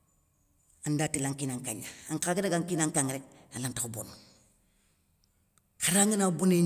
anda télé nkina nka ŋa gna, ankha ga daga nkina nka ŋa rek, alantakha bono, khara ngana bonéyé